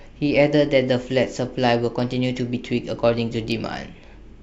he added that the flat supply will continue to be tweaked according to demand